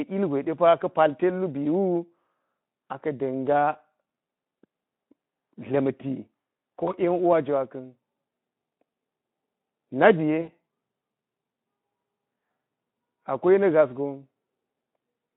Ɪlgwe de pa ka̱ paltet lubi wu aka̱ da̱n ga dla̱nti, ko yan uwa jwaka̱n. Na biye akwai na̱ gas gon